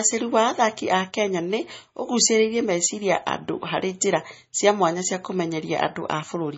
Ũgaacĩru wa athaki a Kenya nĩ ũgucĩrĩirie meciria andũ harĩ njĩra cia mwanya cia kũmenyeria andũ a bũrũri